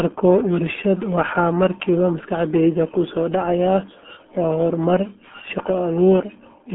arko warshad, waxa markiiba maskaxdayda ku soo dhacaya waa horumar, shaqo abuur,